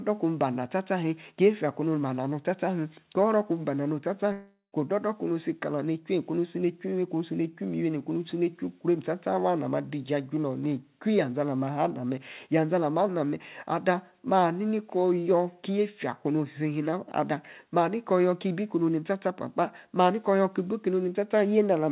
ku ba niah sta-sta. luin. yefia. kunu baniah. nor osta-sta him. oru. ba niah sta-sta k-odo-dor kunu si. kalemi ne-echume. kumi si ne-echu miwinemim. kunu si ne-echu. ukrom. sta-sta. waa. na ma diji ajumor. ichw. niah zee. alah. ma aha. hamier ada. ma hani koryor kie yefia. kunu si luin nah. ada ma-ha ni-koyor. kibi kumu nim sta-sta-yiena. alah.